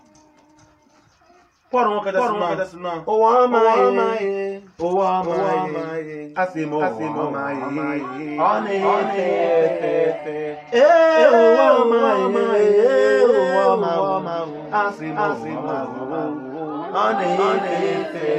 pọl nwoke jasị nọ ụwa amaghị ụwa amaghị asị m ụwa amaghị ọ na-efe efe ee ụwa amaghị ee ụwa amaghị asị m ụwa amaghị ọ na-efe